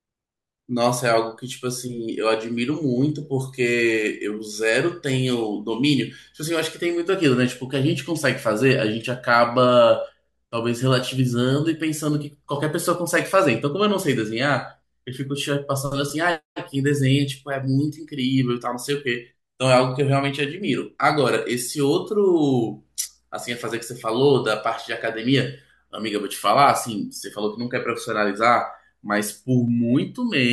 Nossa, é algo que, tipo assim, eu admiro muito, porque eu zero tenho domínio. Tipo assim, eu acho que tem muito aquilo, né? Tipo, o que a gente consegue fazer, a gente acaba talvez relativizando e pensando que qualquer pessoa consegue fazer. Então, como eu não sei desenhar, eu fico tipo, passando assim, ah, quem desenha, tipo, é muito incrível e tal, não sei o quê. Então, é algo que eu realmente admiro. Agora, esse outro, assim, a fazer que você falou, da parte de academia, amiga, eu vou te falar, assim, você falou que não quer profissionalizar. Mas por muito